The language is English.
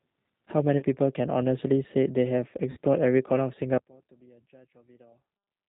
how many people can honestly say they have explored every corner of Singapore to be a judge of it all